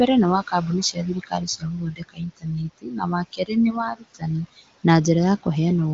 mbere nĩ wa kambuni cia thirikari cia gũthondeka intaneti, na wa kerĩ nĩ wa arutani, na njĩra ya kũheana